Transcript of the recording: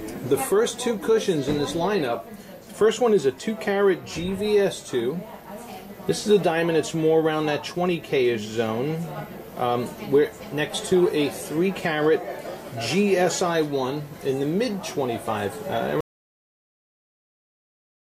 The first two cushions in this lineup, first one is a 2 carat GVS2. This is a diamond that's more around that 20K-ish zone. Um, we're next to a 3 carat GSI1 in the mid 25, uh, around